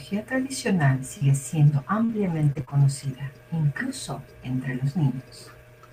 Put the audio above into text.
tradicional sigue siendo ampliamente conocida, incluso entre los niños.